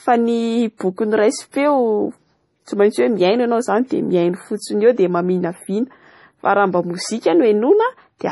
Fa ny boky noraisim-peo tsy maintsy eo, mihaino enao zany de mihaino fotsiny eo, de maminavina. Fa raha mba mozika no henoina dia